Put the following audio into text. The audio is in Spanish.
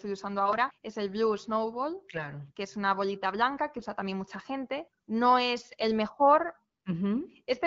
estoy usando ahora es el Blue Snowball, que es una bolita blanca que usa también mucha gente. No es el mejor. Este